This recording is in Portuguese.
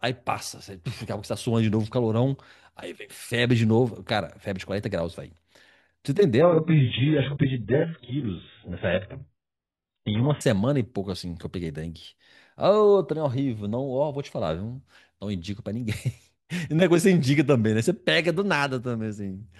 aí passa. Você fica, você tá suando de novo, calorão. Aí vem febre de novo. Cara, febre de 40 graus, velho. Pra você entender, eu perdi, acho que eu perdi 10 quilos nessa época. Em uma semana e pouco, assim, que eu peguei dengue. Ô, trem é horrível. Não, ó, vou te falar, viu? Não indico pra ninguém. E não é coisa que você indica também, né? Você pega do nada também, assim.